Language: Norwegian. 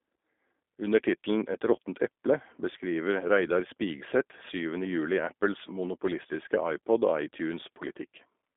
Under tittelen "Et råttent eple" beskriver Reidar Spigseth 7. juli Apples monopolistiske iPod- og iTunes-politikk.